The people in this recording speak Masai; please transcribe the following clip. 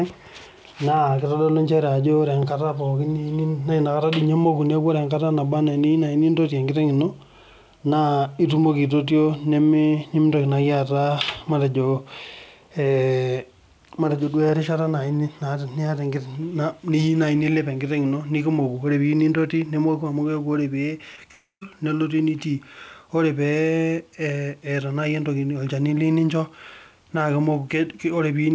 ore enkata niyieu nintoti naa etumoki aitotio nimintoki ataa erishata niyieu nilep enkiteng eno ore pee eyieu nintoti nemoku amu ore pee nelotu enitii ore etaa olchani liyieu nincho ore pee